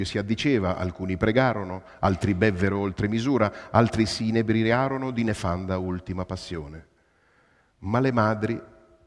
si addiceva, alcuni pregarono, altri bevvero oltre misura, altri si inebriarono di nefanda ultima passione ma le madri